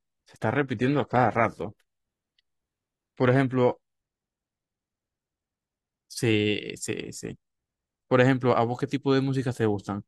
se está repitiendo a cada rato. Por ejemplo, sí, sí, sí. Por ejemplo, ¿a vos qué tipo de música te gustan?